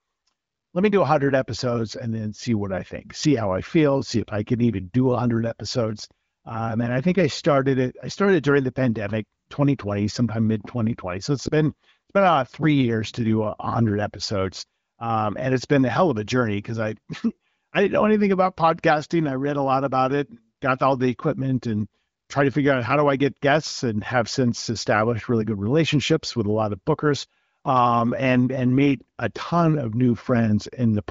let me do 100 episodes and then see what I think, see how I feel, see if I can even do 100 episodes. Um, and I think I started it, I started it during the pandemic, 2020, sometime mid 2020. So it's been, it's been about uh, three years to do 100 episodes. Um, and it's been a hell of a journey because I, I didn't know anything about podcasting. I read a lot about it, got all the equipment and tried to figure out how do I get guests and have since established really good relationships with a lot of bookers um, and and made a ton of new friends in the